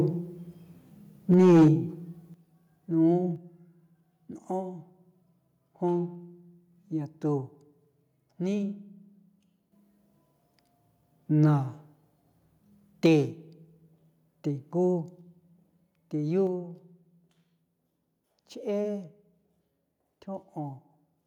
ni, nu, n'on, jon, yathu, jni, na, the, thejngu, theyu, ch'e, tjon'on,